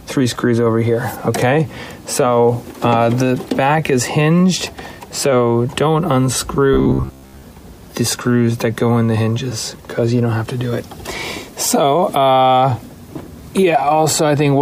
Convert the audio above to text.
Three screws over here. Okay, so uh, the back is hinged, so don't unscrew the screws that go in the hinges because you don't have to do it. So, uh, yeah, also, I think